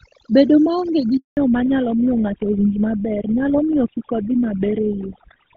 Bedo maonge gi ng'eyo manyalo miyo ng'ato owinj maber, nyalo miyo kik odhi maber e wuoth.